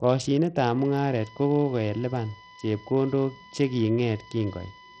Kashinetab mungaret ko ko kelipan chepkondok chekinget kingoit